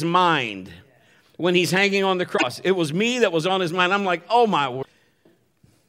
Mind when he's hanging on the cross. It was me that was on his mind. I'm like, oh my